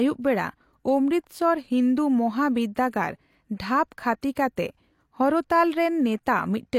ᱟᱹᱭᱩᱵ ᱵᱮᱲᱟ ᱚᱢᱨᱤᱛᱥᱚᱨ ᱦᱤᱱᱫᱩ ᱢᱚᱦᱟᱵᱤᱨᱫᱟᱹᱜᱟᱲᱼᱰᱷᱟᱵ ᱠᱷᱟᱛᱤᱠᱟᱱᱮ ᱦᱚᱨᱚᱛᱟᱞ ᱨᱮᱱ ᱱᱮᱛᱟ ᱢᱤᱫᱴᱟᱝ